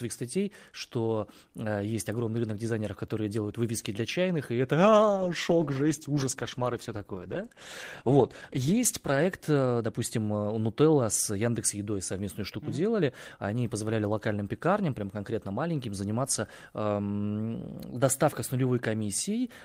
своих статей, что э, есть огромный рынок дизайнеров, которые делают вывески для чайных, и это а, шок, жесть, ужас, кошмар и все такое, да? Вот. Есть проект, э, допустим, э, Нутелла с Яндекс Едой совместную штуку mm-hmm. делали. Они позволяли локальным пекарням, прям конкретно маленьким, заниматься эм, доставкой с нулевой комиссией,